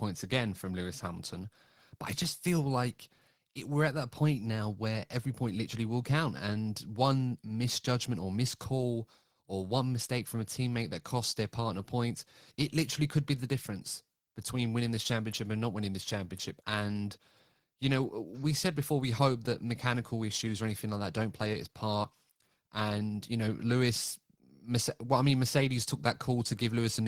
points again from Lewis Hamilton. But I just feel like it, we're at that point now where every point literally will count. And one misjudgment or miscall or one mistake from a teammate that costs their partner points, it literally could be the difference between winning this championship and not winning this championship. And, you know, we said before we hope that mechanical issues or anything like that don't play its part. And, you know, Lewis well, I mean, Mercedes took that call to give Lewis a